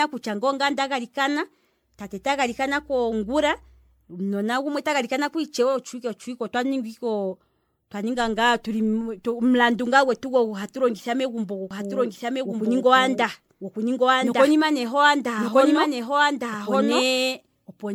ngeenge ongaye nda galikana, tate ta galikanako ngula, omunona gumwe taga likanako itshewe, otshwike otshwike, otwaninga ike, twaninga ngaa omulandu gwetu ogo hatu longitha megumbo goku goku ninga owaandaha, noko nima ne ho waandaha hono oko nee